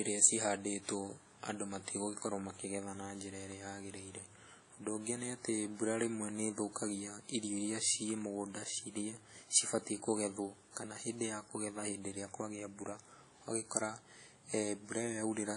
ĩrĩa cihandĩtwo andũ matigũgĩkorwo makĩgetha na njĩra ĩrĩa yagĩrĩire. Ũndũ ũngĩ nĩ atĩ mbura rĩmwe nĩ ĩthũkagia irio iria ciĩmũgũnda cirĩe cibatie kũgethwo, kana hĩndĩ ya kũgethwo hĩndĩ ĩrĩa kwagĩa mbura, ũgagĩkora mbura ĩyo ya ũrĩra